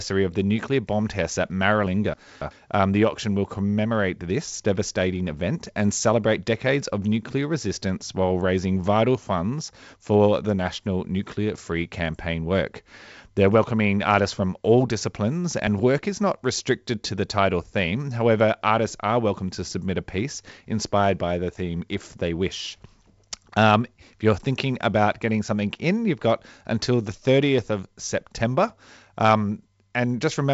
of the nuclear bomb tests at Maralinga. Um, the auction will commemorate this devastating event and celebrate decades of nuclear resistance while raising vital funds for the National Nuclear Free Campaign work. They're welcoming artists from all disciplines, and work is not restricted to the title theme. However, artists are welcome to submit a piece inspired by the theme if they wish. Um, if you're thinking about getting something in, you've got until the 30th of September. Um, and just remember,